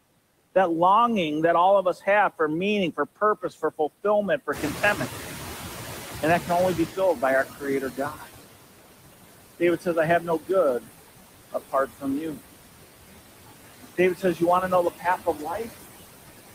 that longing that all of us have for meaning, for purpose, for fulfillment, for contentment. And that can only be filled by our Creator God. David says, I have no good apart from you. David says, You want to know the path of life?